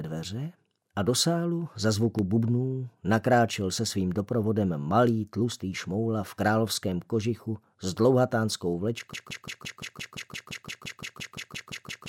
dveře a do sálu za zvuku bubnů nakráčel se svým doprovodem malý tlustý šmoula v královském kožichu s dlouhatánskou vlečkou, Při